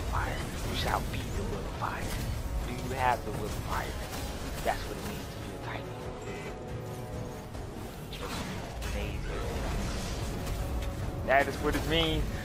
fire. You shall be the will of fire. Do you have the will of iron? That's what it means to be a titan. That is what it means